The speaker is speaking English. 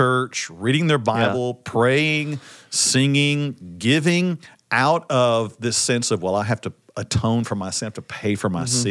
church, reading their Bible, yeah. praying, singing, giving out of this sense of, well, I have to atone for my sin, I have to pay for my mm-hmm.